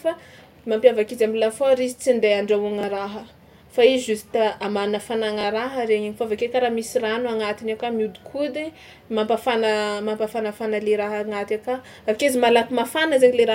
fa mampiavaka izy am'lafaoro izy tsy ndeha andrahoigna raha fa izy justa amanafanagna raha regny fa avy ake karaha misy rano agnatiny aka mihodinkodiny mampafana mampafanafana le raha agnaty aka, ake izy malaky mafana zany le